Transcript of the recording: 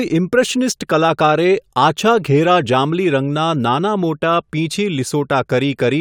impressionist કલાકારે, આછા ઘેરા જાંબલી રંગના નાનામોટા પીંછી લિસોટા કરી કરીને